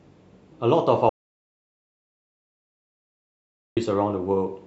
a lot of our countries around the world